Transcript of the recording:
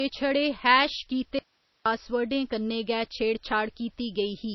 छड़े हैश कीते पासवर्डें कन्नै गै छेड़ छाड़ कीती गेई ही।